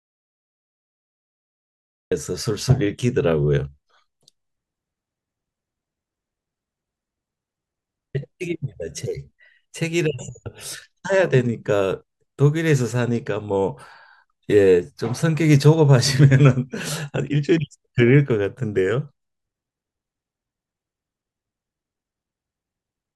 내용이어서 술술 읽히더라고요. 책입니다, 책. 책이라서 사야 되니까 독일에서 사니까 뭐 예, 좀 성격이 조급하시면은 한 일주일 걸릴 것 같은데요.